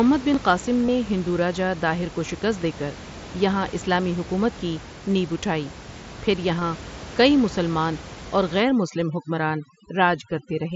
محمد بن قاسم نے ہندو راجا داہر کو شکست دے کر یہاں اسلامی حکومت کی نیو اٹھائی پھر یہاں کئی مسلمان اور غیر مسلم حکمران راج کرتے رہے۔